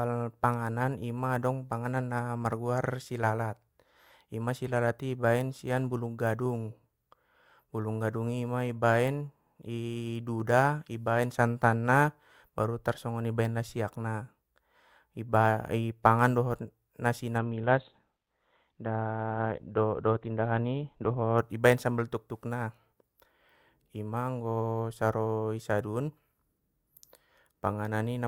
soal panganan ima adong panganan na marguar silalat, ima silalati ibaen sian bulung gadung, bulungg gadung ima i baen i duda i baen santanna baru tarsongn i baen lasiakna, i- ipangan dohot nasi na milas da dot indahan i dohot i baen sambal tuktuk na, ima anggo saro i sadun, panganan i na